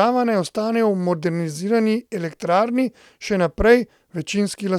Država naj ostane v modernizirani elektrarni še naprej večinski